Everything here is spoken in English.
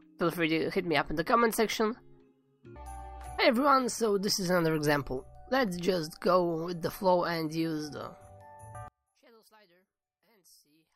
feel free to hit me up in the comment section. Hey everyone, so this is another example. Let's just go with the flow and use the shadow slider and see